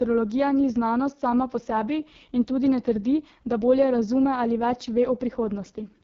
futurologija ni znanost sama po sebi, in tudi ne trdi, da bolje razume ali več ve o prihodnosti.